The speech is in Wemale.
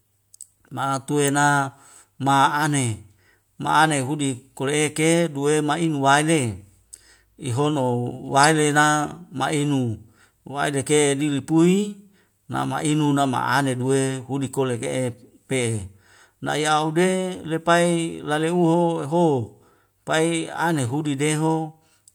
ma'atue na ma'ane hudi kole'eke duwe ma'iun wa'ane ihono waena na ma'inu wa'ade ke lil pui nama'inu nama'ane duwe hudi kole ke'e pe na'ayau de lepai lale uwo ho eho pai ane hudi deho